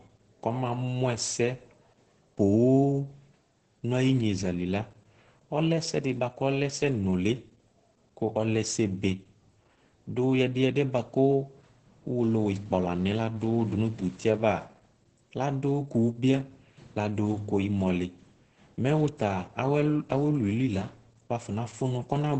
kɔmamʋ ɛsɛ poo nayi nyezale la ɔlɛ ɛsɛdi bʋakʋ ɔlɛ ɛsɛ nʋli kʋ ɔlɛ ɛsɛbe dʋ yɛdiɛ bʋakʋ ʋwolowʋ ikpɔ laniɛ ladʋ wʋ dʋnʋ tʋtiɛva ladʋwʋ kʋbia ladʋwʋ kʋ imɔli mɛ wʋta awʋ ɛlʋele la wafɔ fʋnʋ kɔnabʋɛ